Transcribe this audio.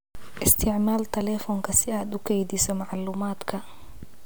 Isticmaal telefoonka si aad u kaydiso macluumaadka.